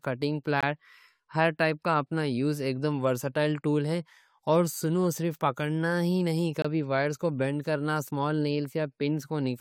کٹنگ پلائر ہر ٹائپ کا اپنا یوز ہے، ایک دم ورسٹائل ٹول ہے اور سنو صرف پکڑنا ہی نہیں وائرز کو بینڈ کرنا، سمال نیل یا پنز کو